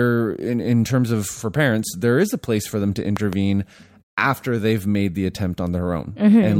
there in, in terms of for parents, there is a place for them to intervene after they've made the attempt on their own mm-hmm. and